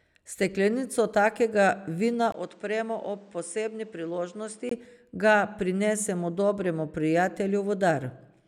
Steklenico takega vina odpremo ob posebni priložnosti, ga prinesemo dobremu prijatelju v dar ...